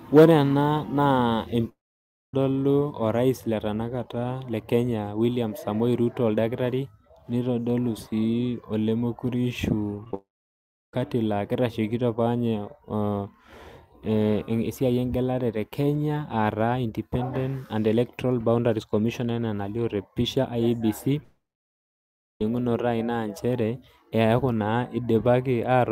Wore ena naa empisha naitodolu orais le tenakata le Kenya William Samoe Ruto oldakitari, nitodolu sii olemekure ishiu chebukati laa kitashekito apa ninye esiai engelare tekenya aa taa independent and electrol boundaries and commission enaa enalio tepisha IEBC. teninungoto ai naa nchere, eaku naa idipaki